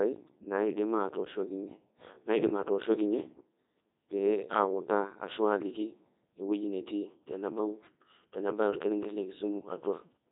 naidim aatoshokinyie pee autaa ashu aidim aatoliki ewueji netii tenabaya orkerenget le Kisumu atua.